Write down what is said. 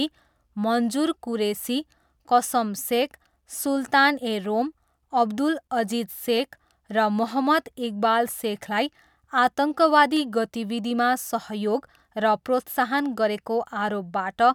मन्जुर कुरेसी, कसम सेख, सुल्तान ए रोम, अब्दुल अजिज सेख र मोहम्मद इकबाल सेखलाई आतङ्कवादी गतिविधिमा सहयोग र प्रोत्साहन गरेको आरोपबाट